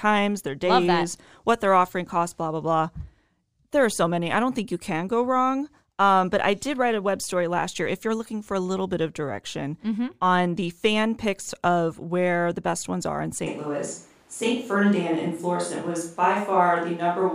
times, their days, what they're offering, cost, blah, blah, blah. There are so many. I don't think you can go wrong. Um, but I did write a web story last year. If you're looking for a little bit of direction mm-hmm. on the fan picks of where the best ones are in St. Louis, St. Ferdinand in Florissant was by far the number